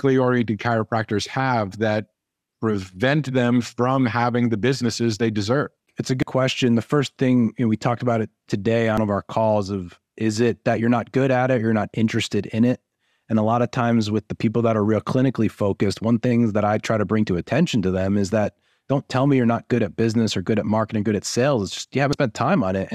oriented chiropractors have that prevent them from having the businesses they deserve? It's a good question. The first thing you know, we talked about it today on of our calls of is it that you're not good at it, you're not interested in it? And a lot of times with the people that are real clinically focused, one thing that I try to bring to attention to them is that don't tell me you're not good at business or good at marketing, good at sales. It's just you haven't spent time on it.